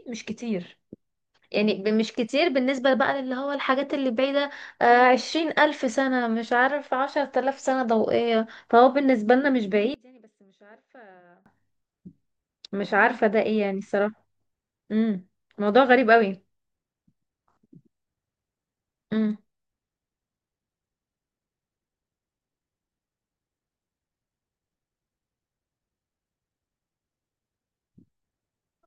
مش كتير يعني ب- مش كتير بالنسبة بقى اللي هو الحاجات اللي بعيدة آه، عشرين ألف سنة مش عارف عشرة آلاف سنة ضوئية فهو بالنسبة لنا مش بعيد يعني بس مش عارفة مش عارفة ده ايه يعني الصراحة امم موضوع غريب قوي امم